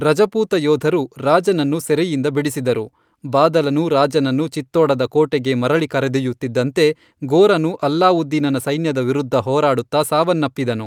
ರಜಪೂತ ಯೋಧರು ರಾಜನನ್ನು ಸೆರೆಯಿಂದ ಬಿಡಿಸಿದರು, ಬಾದಲನು ರಾಜನನ್ನು ಚಿತ್ತೋಡದ ಕೋಟೆಗೆ ಮರಳಿ ಕರೆದೊಯ್ಯುತ್ತಿದ್ದಂತೆ ಗೋರನು ಅಲ್ಲಾವುದ್ದೀನನ ಸೈನ್ಯದ ವಿರುದ್ಧ ಹೋರಾಡುತ್ತಾ ಸಾವನ್ನಪ್ಪಿದನು.